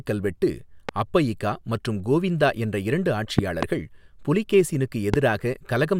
கல்வெட்டு, அப்பயிகா மற்றும் கோவிந்தா என்ற இரண்டு ஆட்சியாளர்கள் புலகேசினுக்கு எதிராக கலகம்